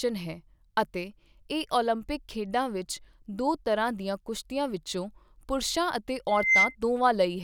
ਹੈ ਅਤੇ ਇਹ ਓਲੰਪਿਕ ਖੇਡਾਂ ਵਿੱਚ ਦੋ ਤਰਾਹ ਦਿਆਂ ਕੁਸ਼ਤੀਆਂ ਵਿੱਚੋ ਪੁਰਸ਼ਾਂ ਅਤੇ ਔਰਤਾਂ ਦੋਵਾਂ ਲਈ